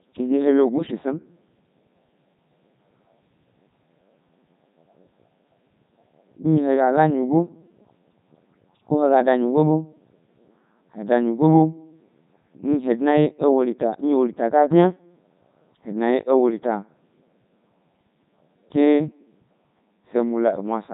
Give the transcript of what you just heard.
eɗye he wyegu shi ʻse m. Nɗye he gâ la nyigo, ko he ga da nyigo ɓe, he da nyigo ɓe nɗye he dna ʻwye é wo rita, nɗye wo rita ga byma, hè dna ʻwye é wo rita, ke se mula è mwa ʻsa